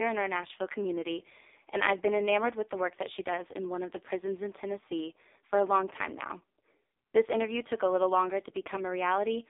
in our Nashville community, and I've been enamored with the work that she does in one of the prisons in Tennessee for a long time now. This interview took a little longer to become a reality,